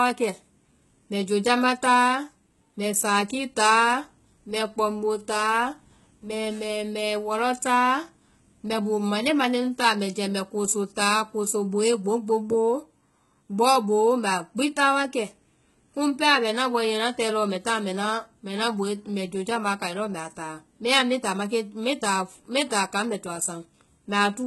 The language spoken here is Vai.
wakɛ, mbɛ joojambá táá, mbɛ sákíi táá, mbɛ kpɔŋbóo táá, mbɛ wɔlɔ táá, mbɛ bóo mande mande nu táá, mbɛ jɛɛ mbɛ kooso táá, kooso bóe, gboŋgboŋ bóo, gbɔɔ bóo mbɛ a gbi táá wakɛ. Kumu pɛɛ a bɛ ŋna bɔe niyɛ ŋna táe lɔɔ mbɛ táa na mbɛ ŋna mbɛ joojambá táa mbɛ a lɔŋ. Bɛmaã mbɛ táa mbe táa kaŋ mbɛ to a saŋ, mbɛ a túu